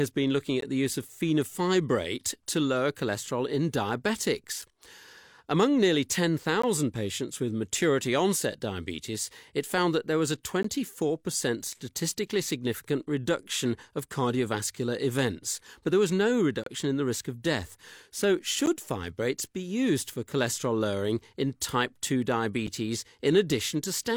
has been looking at the use of fenofibrate to lower cholesterol in diabetics. Among nearly 10,000 patients with maturity onset diabetes, it found that there was a 24% statistically significant reduction of cardiovascular events, but there was no reduction in the risk of death. So, should fibrates be used for cholesterol lowering in type 2 diabetes in addition to